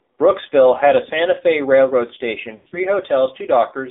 Brooksville had a Santa Fe Railroad station, three hotels, two doctors,